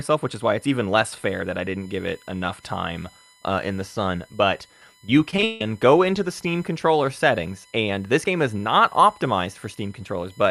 myself, which is why it's even less fair that I didn't give it enough time uh, in the sun. But you can go into the Steam controller settings, and this game is not optimized for Steam controllers, but